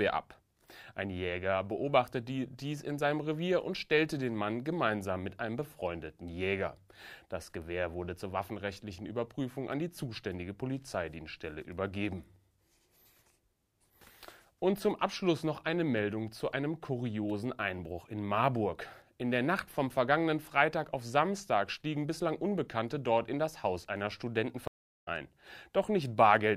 ab. Ein Jäger beobachtete dies in seinem Revier und stellte den Mann gemeinsam mit einem befreundeten Jäger. Das Gewehr wurde zur waffenrechtlichen Überprüfung an die zuständige Polizeidienststelle übergeben. Und zum Abschluss noch eine Meldung zu einem kuriosen Einbruch in Marburg. In der Nacht vom vergangenen Freitag auf Samstag stiegen bislang Unbekannte dort in das Haus einer Studentenverbindung ein. Doch nicht Bargeld